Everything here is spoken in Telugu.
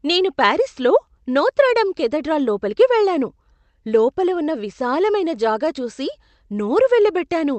నేను పారిస్లో నోత్ర డమ్ కేథడ్రాల్ లోపలికి వెళ్ళాను, లోపల ఉన్న విశాలమైన జాగా చూసి నోరు వెళ్ళబెట్టాను.